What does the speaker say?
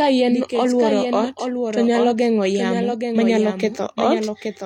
nikech ka yien oluoro ot to geng'o yamo ma nyalo ketho ot